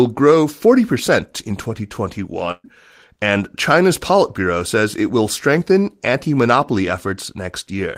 grow 40% in 2021, and China's Politburo says it will strengthen anti monopoly efforts next year.